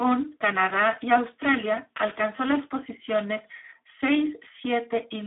Japón, Canadá y Australia alcanzó las posiciones seis, siete y